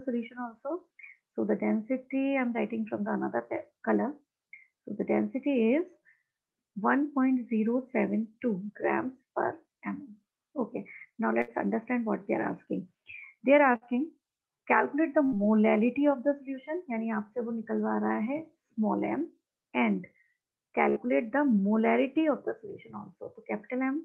Solution also so the density I am writing from the another colour so the density is 1.072 grams per ML okay now let's understand what they are asking they are asking calculate the molality of the solution यानी आपसे वो निकलवा रहा है small M and calculate the molarity of the solution also. So capital M